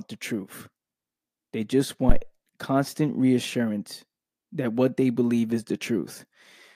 the truth. They just want constant reassurance that what they believe is the truth.